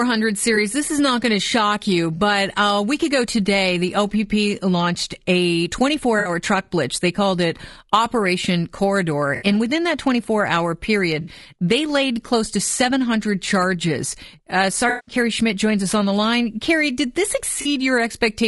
400 series, this is not going to shock you, but uh, a week ago today, the OPP launched a 24 hour truck blitz. They called it Operation Corridor. And within that 24 hour period, they laid close to 700 charges. Uh, Sergeant Kerry Schmidt joins us on the line. Kerry, did this exceed your expectations